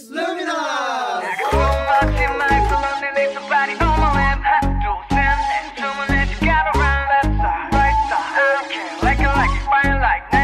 Luminous!